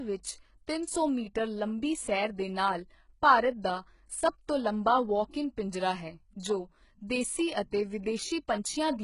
ਵਿੱਚ ਤਿੰਨ ਸੌ ਮੀਟਰ ਲੰਬੀ ਸੈਰ ਦੇ ਨਾਲ ਭਾਰਤ ਦਾ ਸਭ ਤੋਂ ਲੰਬਾ ਵਾਕ ਇਨ ਪਿੰਜਰਾ ਹੈ ਜੋ ਦੇਸੀ ਅਤੇ ਵਿਦੇਸ਼ੀ ਪੰਛੀਆਂ